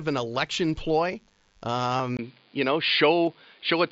of an election ploy. Um, you know, show show a